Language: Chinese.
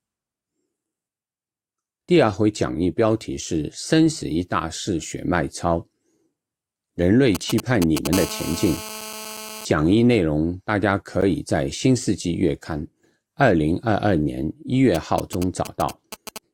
第二回讲义标题是“生死一大事，血脉超”。人类期盼你们的前进。讲义内容大家可以在《新世纪月刊》2022年1月号中找到。